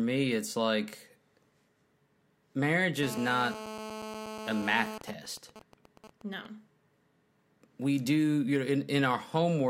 me it's like marriage is not a math test. No. We do, you know, in, in our homework,